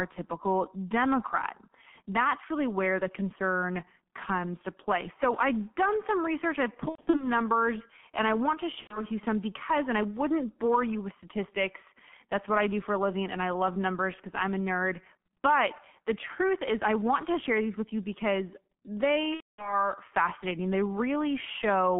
a typical Democrat. That's really where the concern comes to play. So I've done some research, I've pulled some numbers, and I want to share with you some because, and I wouldn't bore you with statistics. That's what I do for a living, and I love numbers because I'm a nerd. But the truth is, I want to share these with you because they fascinating. They really show